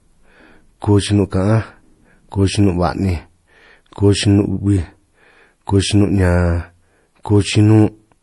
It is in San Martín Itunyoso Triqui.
ko chinun' ka'anj, ko chinun' ba'ninj, ko chinun' bbij, ko chinun' ñan, ko chinun',